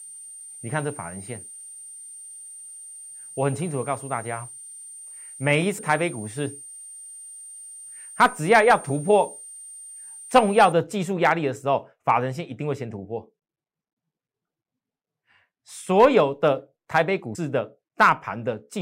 你看这法人线，我很清楚的告诉大家。每一台北股市，它只要要突破重要的技术压力的时候，法人线一定会先突破所有的台北股市的大盘的技